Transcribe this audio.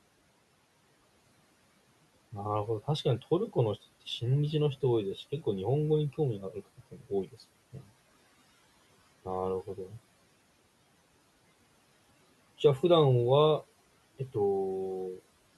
なるほど。確かにトルコの人って親日の人多いですし、結構日本語に興味がある方っても多いですよね。なるほど。じゃあ普段は、えっと、